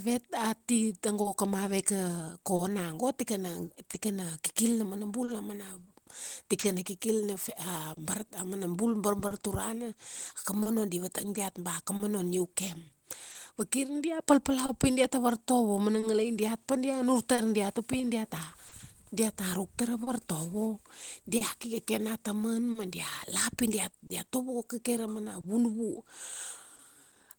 avet ati tago kamave ika kona go tikana, tikana kikil na mana bul a mana, tikana kikil na fa, a bar, a mana bul barbarturana, akomono di vatang diata ba akomono niu kem. Vakir dia palpalau pi diata vartovo. Mana ngalai diat padia nur tar diat upi diata, diata ruk tara vartovo. Dia ki kake nataman ma dia la pi diat, dia tovo kake ra mana vunuvu.